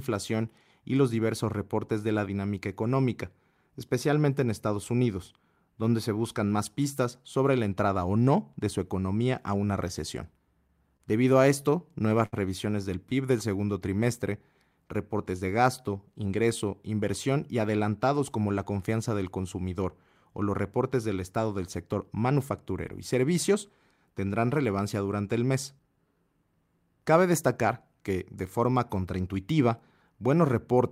inflación y los diversos reportes de la dinámica económica, especialmente en Estados Unidos, donde se buscan más pistas sobre la entrada o no de su economía a una recesión. Debido a esto, nuevas revisiones del PIB del segundo trimestre, reportes de gasto, ingreso, inversión y adelantados como la confianza del consumidor o los reportes del estado del sector manufacturero y servicios tendrán relevancia durante el mes. Cabe destacar que, de forma contraintuitiva, buenos reportes